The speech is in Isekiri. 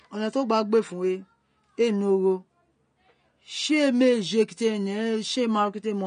ọnẹ ti o gba gbé fun wé éè nẹ ogho séle méejé kiti éè nẹ séle maaru kiti éè mọ